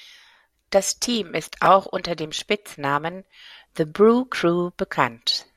Das Team ist auch unter dem Spitznamen "The Brew Crew" bekannt.